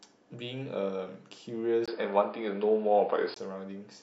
being uh curious and wanting to know more about your surroundings